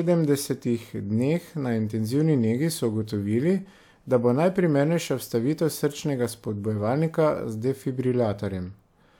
dvainsedemdesetih dneh na intenzivni negi so ugotovili, da bo najprimernejša vstavitev srčnega spodbujevalnika z defibrilatorjem.